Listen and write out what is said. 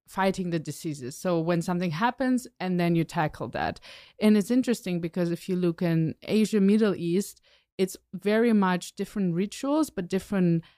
fighting the diseases. So when something happens and then you tackle that. And it's interesting because if you look in Asia, Middle East, it's very much different rituals, but different